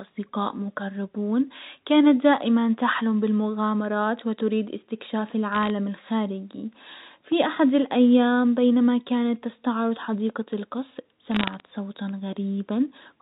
اصدقاء مقربون. كانت دائما تحلم بالمغامرات وتريد استكشاف العالم الخارجي. في احد الايام بينما كانت تستعرض حديقة القصر سمعت صوتا غريبا